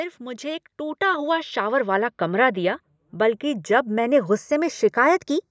मुझे एक टूटा हुआ शावर वाला कमरा दिया बल्कि जब मैंने गुस्से में शिक़ायत की